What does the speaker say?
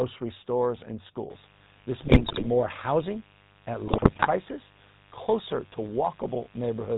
grocery stores and schools. This means more housing at lower prices, closer to walkable neighborhoods